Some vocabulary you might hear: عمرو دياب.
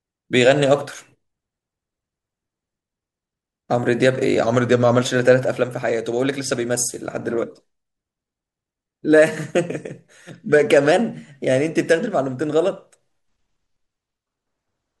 بيغني اكتر عمرو دياب ايه عمرو دياب ما عملش الا ثلاث افلام في حياته بقول لك لسه بيمثل لحد دلوقتي لا بقى كمان يعني انت بتاخدي المعلومتين غلط